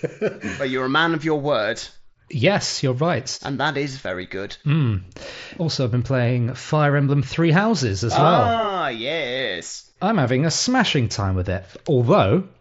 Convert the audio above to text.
But you're a man of your word. Yes, you're right. And that is very good. Mm. Also, I've been playing Fire Emblem Three Houses as well. Ah, yes. I'm having a smashing time with it. Although,